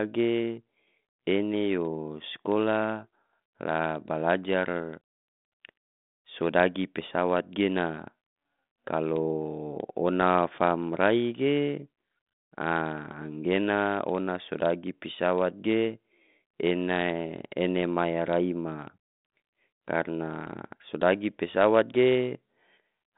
gee ene yo skola la balajar sodagi pesawat gena, kalo ona fang rai ge, aa nggena ona so dagi pesawat ge ena ene maya rai ma, karna sodagi pesawat ge